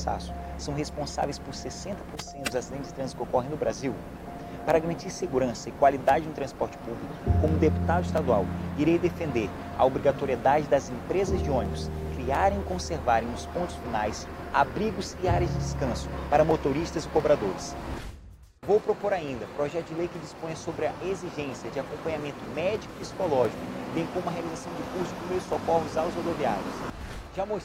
cansaço são responsáveis por 60% dos acidentes de trânsito que ocorrem no Brasil? Para garantir segurança e qualidade no transporte público, como deputado estadual, irei defender a obrigatoriedade das empresas de ônibus criarem e conservarem nos pontos finais abrigos e áreas de descanso para motoristas e cobradores. Vou propor ainda projeto de lei que disponha sobre a exigência de acompanhamento médico e psicológico, bem como a realização de cursos de primeiros socorros aos rodoviários. Já